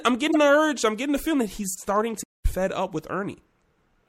I'm getting the urge, I'm getting the feeling that he's starting to fed up with Ernie.